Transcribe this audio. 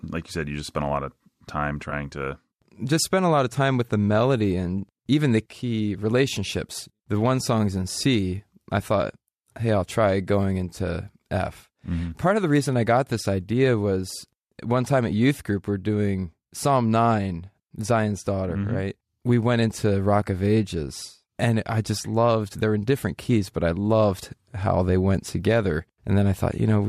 like you said, you just spent a lot of time trying to just spent a lot of time with the melody and even the key relationships. The one song's in C. I thought, hey, I'll try going into F. Mm-hmm. Part of the reason I got this idea was one time at youth group we're doing Psalm nine, Zion's daughter, mm-hmm. right? We went into Rock of Ages and I just loved they're in different keys, but I loved how they went together. And then I thought, you know, we